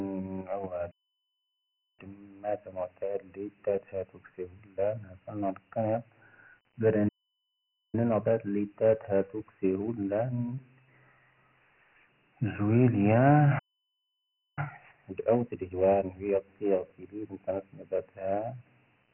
ⵜⴻⵏⵏⴰⵡⴰ ⴷⴻⵉⵏ ⵎⴰⴰⵜⴰ ⵡⴰⵇⵇⴻⵏ ⴷⵉⴽⴻ ⵜⴻⵜ ⵀⴻⵍ ⵀⴰⵙⴰⵏ ⵡⴰⵔⵇⴰⵢⴻⵏ ⵏⵣⴰⵔⴻⵏ ⵀⵓⵜⴰⵢⴻⵏ ⵍⵉⵜⵜⵜⴰⵜ ⵜⵓⴽ ⵙⵉⵔⵓⵍⵍⴰ ⵣⵓⵡⴰⵉⵍⵢⴰ ⴼⵉⵀⵓⵍ ⵍⴰⵏ ⵜⵉⵜⵜⴰⵀ ⴽⵓⵍⴰⵏ ⵜⵀⵓⵊⴰⵏ ⴼⵉⴻ ⴷⵉcⴻⵎⴱⴻⵔ ⵀⴰⵔ ⵏⵓⴼⴻⵎⴱⴰⵔ